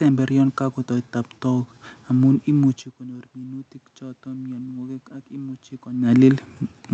sember yon kagotau taaptook, amu imuuchi konyor minutik chotok miyanwogik, ak imuuchi konyaliil